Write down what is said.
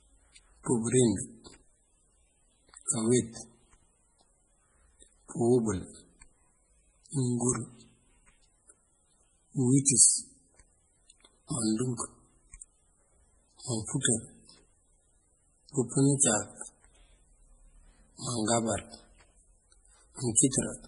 pubёrind, kaweet, pёwёbёl, mёngur, bёwiţёs, mandúunk, manfuţar, pёpёn ucáak, mangámbar, mёnkitёrá.